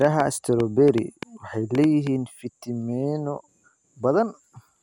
Midhaha strawberry waxay leeyihiin fiitamiinno badan.